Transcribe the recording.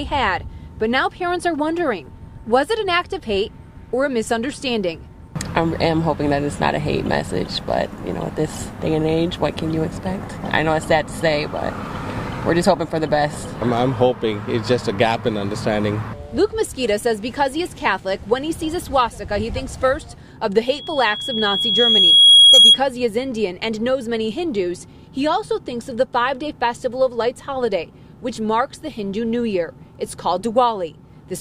had. But now parents are wondering, was it an act of hate or a misunderstanding? I am hoping that it's not a hate message, but you know, at this day and age, what can you expect? I know it's sad to say, but we're just hoping for the best. I'm, I'm hoping it's just a gap in understanding. Luke Mosquito says because he is Catholic, when he sees a swastika, he thinks first of the hateful acts of Nazi Germany. But because he is Indian and knows many Hindus, he also thinks of the five day Festival of Lights holiday, which marks the Hindu New Year. It's called Diwali. The